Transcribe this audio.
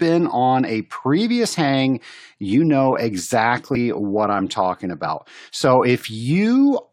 been on a previous hang, you know exactly what I'm talking about. So if you